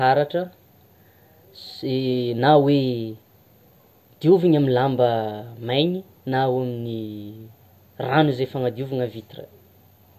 taratra sy na hoe: diovina amin'ny lamba mainy, na ao amin'ny rano zay fanadiovana vitre.